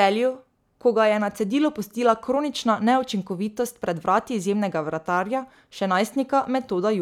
Celju, ko ga je na cedilu pustila kronična neučinkovitost pred vrati izjemnega vratarja, še najstnika Metoda